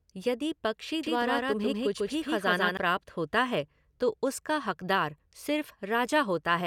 यदि पक्षी द्वारा तुम्हें कुछ भी ख़ज़ाना प्राप्त होता है, तो उसका हक़दार सिर्फ़ राजा होता